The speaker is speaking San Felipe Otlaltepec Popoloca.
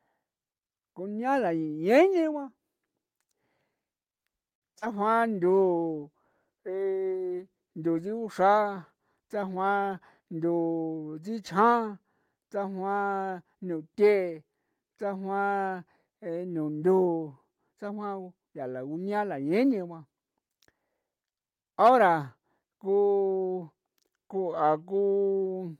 kunia la ko iñeñegua sajoan ndu ndu dio xra sajo'a ndu chichja, sajoan nuthee, sajo'a nu ndu, sajoan tha la guñala ñeñegua, ahora ko kua ko